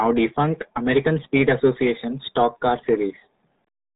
now-defunct American Speed Association stock car series.